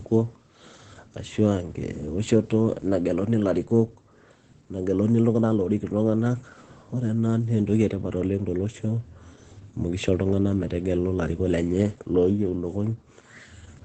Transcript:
enkukuo ashua ewoshoto nageluni ilarikok nageluni iltung'anak loorik iltung'anak ore ena naa entoki etipat oleng tolosho amu kisho iltung'anak metegelu ilarikok lenye looyieu ilukuny